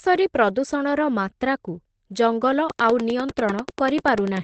ପ୍ରଦୂଷଣର ମାତ୍ରାକୁ, ଜଙ୍ଗଲ ଆଉ ନିୟନ୍ତ୍ରଣ କରିପାରୁନାହିଁ